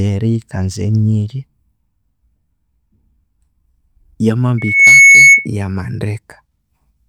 yikanza erinyirya yamambikako yamandeki